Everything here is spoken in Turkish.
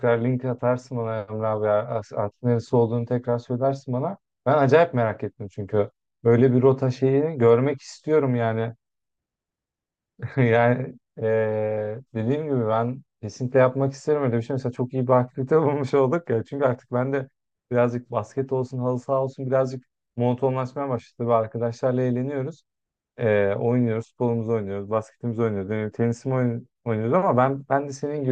tekrar link atarsın bana Emre abi. ya. As- Artık neresi olduğunu tekrar söylersin bana. Ben acayip merak ettim çünkü. Böyle bir rota şeyini görmek istiyorum yani. Yani eee, dediğim gibi ben kesinlikle yapmak isterim öyle bir şey. Mesela çok iyi bir aktivite bulmuş olduk ya. Çünkü artık ben de birazcık basket olsun, halı saha olsun birazcık monotonlaşmaya başladı. Ve arkadaşlarla eğleniyoruz. Eee, oynuyoruz, futbolumuzu oynuyoruz, basketimizi oynuyoruz, yani tenisimi oyn- oynuyoruz ama ben ben de senin